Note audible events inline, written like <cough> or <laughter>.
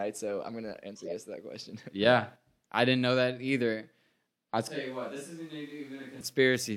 night. So I'm gonna answer yes to that question. <laughs> yeah, I didn't know that either. I'll tell you what, this isn't even a conspiracy